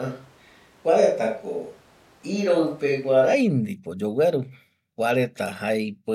kuaereta ko iropeguarai ndipo yogueru kuareta jae